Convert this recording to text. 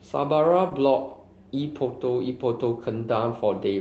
Sabra bought Epok Epok Kentang for